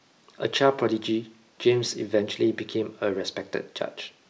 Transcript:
a child prodigy James eventually became a respected judge